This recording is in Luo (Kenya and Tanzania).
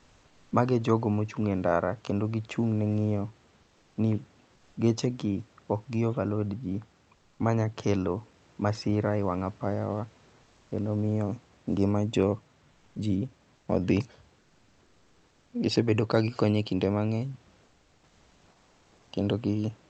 mago e jogo mochung' e ndara kendo gichung' ne ng'iyo ni gechegi ok gi overload ji manyalo kelo masira e wang' apayawa, kendo miyo ngimaji odhi, gisebedo ka gikonyo e kinde mang'eny kendo gikonyo